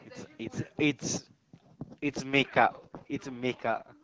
it's aids it's makeup it's makeup